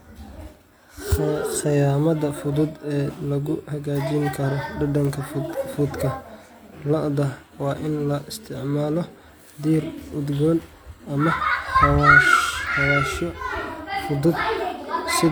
Qitamada fuduud ee lagu hagajini karo dadanka fuudka looda waa in laisticmalo der udgon ama agashin fudud sitha